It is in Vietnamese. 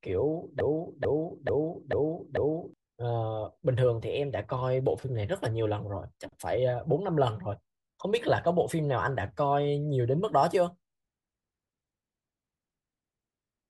kiểu Ờ, bình thường thì em đã coi bộ phim này rất là nhiều lần rồi chắc phải ờ, bốn năm lần rồi không biết là có bộ phim nào anh đã coi nhiều đến mức đó chưa